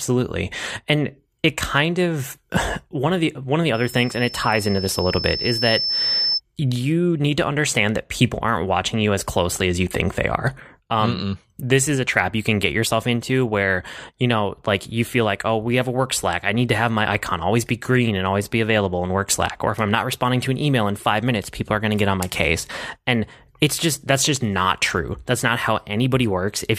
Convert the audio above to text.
absolutely. And it kind of one of the one of the other things and it ties into this a little bit is that you need to understand that people aren't watching you as closely as you think they are. Um, this is a trap you can get yourself into where, you know, like you feel like, oh, we have a work Slack. I need to have my icon always be green and always be available in work Slack. Or if I'm not responding to an email in five minutes, people are going to get on my case. And it's just that's just not true. That's not how anybody works. If